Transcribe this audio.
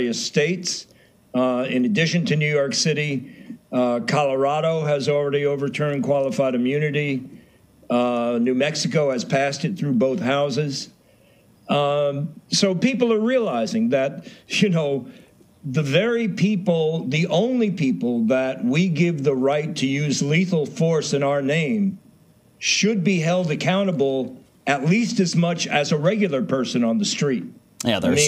states. Uh, in addition to New York City, uh, Colorado has already overturned qualified immunity. Uh, New Mexico has passed it through both houses. Um, so people are realizing that, you know, the very people, the only people that we give the right to use lethal force in our name should be held accountable at least as much as a regular person on the street. Yeah, there's. I